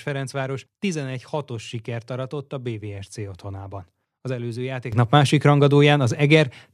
Ferencváros 11 hatos sikert aratott a BVSC otthonában. Az előző játéknap másik rangadóján az Eger